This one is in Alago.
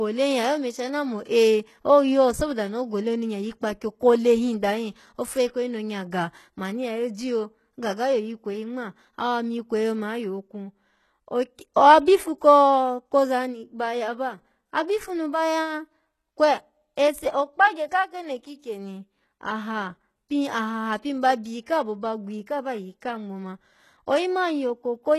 gole hin yayo ome shana mo eh oyo soboda no gole hin da hin ofeyi koyinonya ga manu ya yoji yo? Gaga yoyi ikweyi agma awa mikweyi ome ayo kwu awa bifu ko-koza ni ba ya ba abifu nu ba ya, kwe, ese-okpagye kaha kene kikyeni aha- ahaha pin ba byiyika abo ba gwiyika ba yiyika ngmo ma oyi man yoko koyi